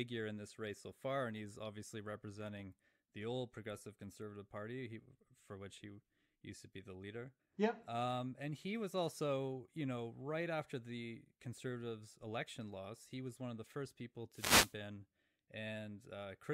figure in this race so far, and he's obviously representing the old Progressive Conservative Party, he, for which he used to be the leader. Yep. Um, and he was also, you know, right after the conservatives' election loss, he was one of the first people to jump in and uh,